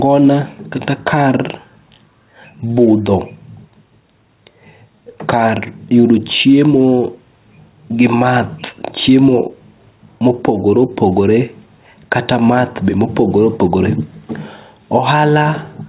ngona kata kar budho, kar yudo chiemo gi math chiemo mopogore opogore kata math be mopogore opogore. Ohala